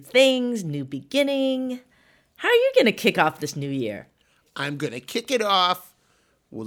things, new beginning. How are you going to kick off this new year? I'm going to kick it off